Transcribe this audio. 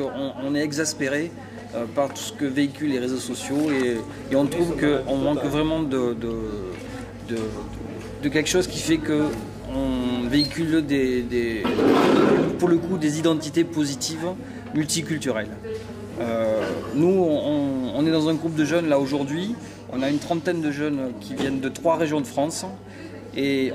qu'on est exaspéré euh, par tout ce que véhiculent les réseaux sociaux et, on trouve qu'on manque vraiment de, quelque chose qui fait qu'on véhicule des, pour le coup des identités positives multiculturelles. Euh, nous, on, on, est dans un groupe de jeunes là aujourd'hui. On a une trentaine de jeunes qui viennent de trois régions de France. Et